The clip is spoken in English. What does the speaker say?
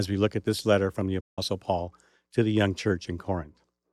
as we look at this letter from the Apostle Paul to the young church in Corinth.